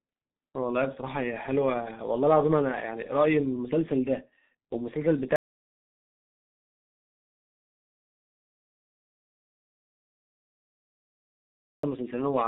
والله بصراحة هي حلوة والله العظيم أنا يعني رأيي إن المسلسل ده والمسلسل بتاع مسلسلين هو